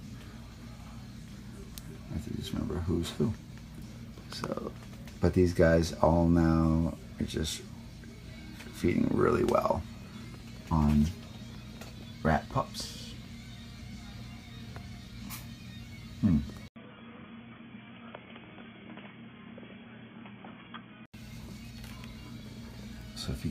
I have to just remember who's who. So, but these guys all now are just feeding really well on rat pups. Hmm. So if you